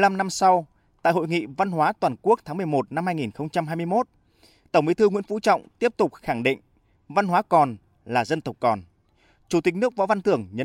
năm sau, tại Hội nghị văn hóa toàn quốc tháng 11 năm 2021, Tổng bí thư Nguyễn Phú Trọng tiếp tục khẳng định văn hóa còn là dân tộc còn. Chủ tịch nước Võ Văn Thưởng nhấn